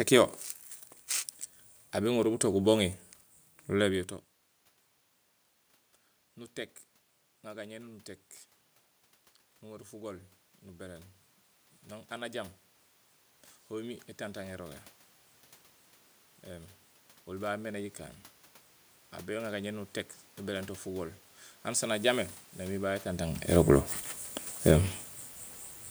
yo, aw béŋorul buto guboŋi, nulééb yoto nutéék, nuŋaar gañéén nutéék, nuŋorul fugool nubénéén. Naŋ aan ajaam ho bémi étantang érogé éém oli babé méé najikaan, aw béŋaar gañééni nutéék nubénéénto fugool, anusaan ajamé namiir babé étantang érogulo éém